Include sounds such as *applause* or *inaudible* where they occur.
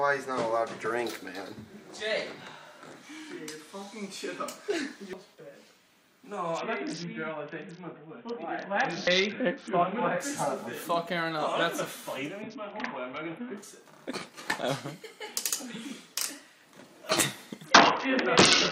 why he's not allowed to drink, man. Jay! Jay, you're fucking chill. *laughs* No, I'm not gonna do Daryl like that. He's my boy. Look at your glasses. Hey, fuck, fuck Aaron up. That's a fight He's my homeboy. I'm not gonna *laughs* fix it. *laughs*